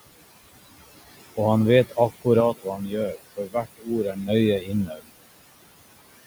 Og han vet akkurat hva han gjør, for hvert ord er nøye innøvd.